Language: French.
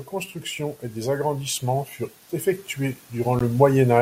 reconstructions et des agrandissements furent effectués durant le Moyen